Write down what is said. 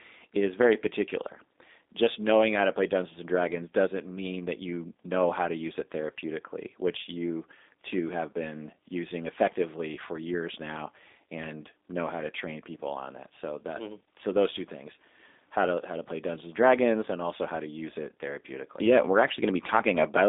is very particular. Just knowing how to play Dungeons and Dragons doesn't mean that you know how to use it therapeutically, which you two have been using effectively for years now and know how to train people on that. So that mm-hmm. so those two things how to how to play Dungeons and Dragons and also how to use it therapeutically. Yeah, we're actually going to be talking about